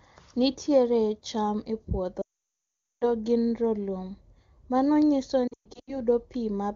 Nitiere cham e puodho, gin rolum. Mano nyisoni giyudo pii